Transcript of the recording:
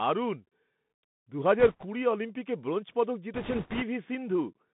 দারুণ! দু'হাজার কুড়ি অলিম্পিকে ব্রোঞ্জ পদক জিতেছেন পি.ভি. সিন্ধু!